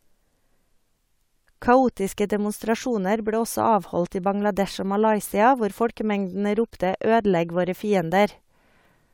Kaotiske demonstrasjoner ble også avholdt i Bangladesh og Malaysia, hvor folkemengdene ropte «ødelegg våre fiender!»